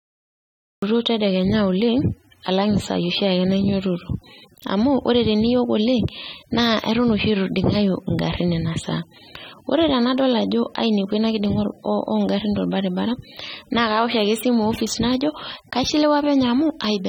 ainyototo tedekenya oleng' alang' isaai oshiake nainyototo. Amu ore teniyok oleng',na eton oshi eitu iding'ayu igarrin inasaa. Ore tenadol ajo ainepua ina kiding'a o garrin to baribara, na kawosh ake esimu opis najo, kaishiliwa penyo amu aiboo